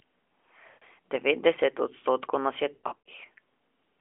Devetdeset odstotkov nas je takih.